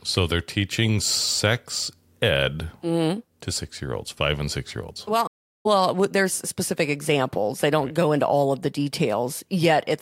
So they're teaching sex ed mm-hmm. to six year olds, five and six year olds. Well, well, there's specific examples. They don't go into all of the details yet at